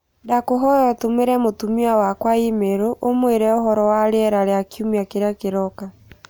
ndakũhoya ũtũmĩre mũtumia wakwa i-mīrū ũmuire ũhoro wa rĩera rĩa kiumia kĩrĩa kĩroka